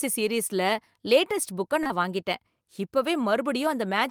சீரீஸ்ல லேட்டஸ்ட் புக்க நான் வாங்கிட்டேன். இப்பவே மறுபடியும் அந்த